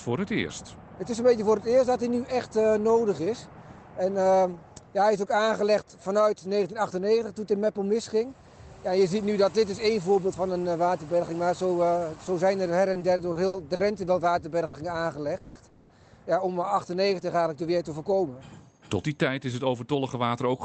voor het eerst. Het is een beetje voor het eerst dat hij nu echt eh, nodig is. En ehm, ja, hij is ook aangelegd vanuit 1998 toen het in Meppel misging. Ja, je ziet nu dat dit is één voorbeeld van een eh, waterberging. Maar zo, eh, zo zijn er her en der door heel Drenthe wel waterbergingen aangelegd. Ja, om 98 eigenlijk weer te voorkomen. Tot die tijd is het overtollige water ook